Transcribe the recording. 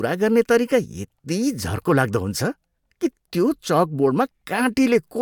कुरा गर्ने तरिका यति झर्को लाग्दो हुन्छ कि, त्यो चकबोर्डमा काँटीले